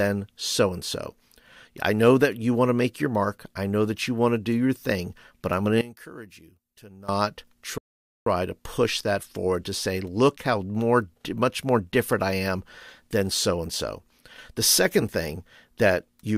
than so and so. I know that you want to make your mark. I know that you want to do your thing, but I'm going to encourage you to not try to push that forward to say, look how more, much more different I am than so and so. The second thing that